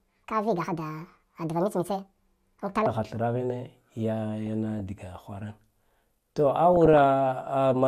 ka vigakha da dva mits mitse untandik thraghine ya-yana dge yhwaran to awura a